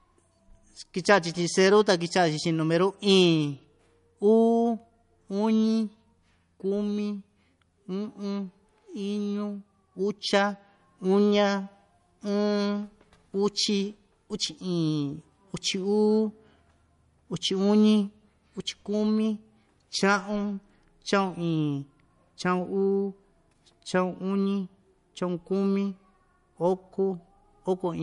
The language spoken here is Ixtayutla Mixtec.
kicha'a‑chi chi'in ceru ta kicha'a‑chi chi'in numero iin, uu, uñi. kumi, u'un, iñu, ucha, uña, ɨɨn, uchi, uchi iin, uchi uu, uchi uñi, uchi kumi, cha'un, cha'un iin, cha'un uu, cha'un uñi, cha'un kumi, oko, oko